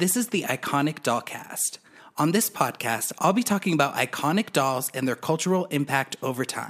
this is the Iconic Dollcast. On this podcast, I'll be talking about iconic dolls and their cultural impact over time.